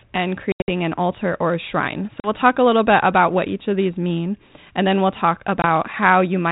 and creating an altar or a shrine. So talk a little bit about what each of these mean, and then we'll talk about how you